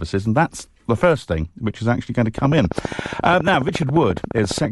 and that's the first thing, which is actually going to come in. Uh, now, Richard Wood is